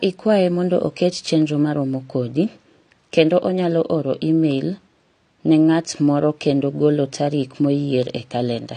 ikwaye mondo oket chenro ma romo kodi kendo onyalo oro e-mail ne ng�at moro kendo golo tarik moyier e kalenda